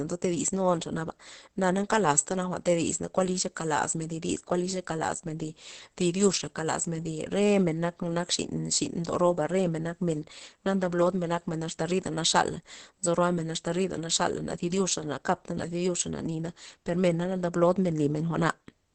ndotodis nunxa na na nakalazta jwa'n ndodisna kuan liy ze kalazmen ty dis kuan nly ze kalazmen thi dyuxa re mena nak xin- xin mdo roba re men nak men na ndab lod men akmen rida naxala nzo roamen asta rida naxal a na thi dyux na kapta ni thi dyuxa na per mena na ndablod li men jwa'na.